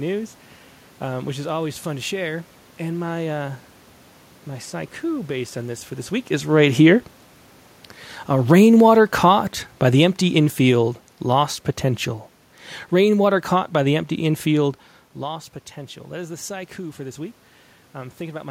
news, um, which is always fun to share. And my uh, my saiku based on this for this week is right here. A rainwater caught by the empty infield lost potential. Rainwater caught by the empty infield Lost Potential. That is the Saiku for this week. I'm um, thinking about